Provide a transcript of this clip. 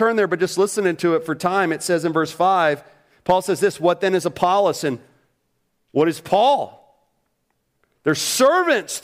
turn there, but just listen to it for time. It says in verse 5, Paul says this What then is Apollos and what is Paul? They're servants